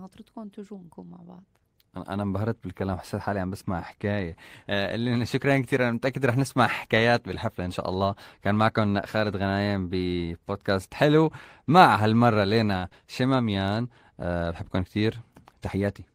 فناطرتكم تجوا نكون مع بعض انا انبهرت بالكلام حسيت حالي عم بسمع حكايه آه شكرا كثير انا متاكد رح نسمع حكايات بالحفله ان شاء الله كان معكم خالد غنايم ببودكاست حلو مع هالمره لينا شماميان آه بحبكم كثير تحياتي